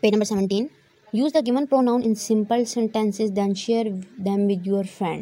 Page number seventeen Use the given pronoun in simple sentences then share them with your friend.